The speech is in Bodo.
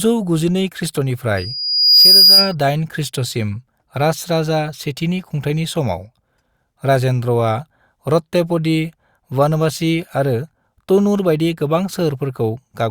992 ख्रीष्ट'निफ्राय 1008 ख्रीष्ट'सिम राजराजा सेथिनि खुंथायनि समाव, राजेन्द्रआ रत्तेपदी, बनवासी आरो तनूर बायदि गोबां सोहोरफोरखौ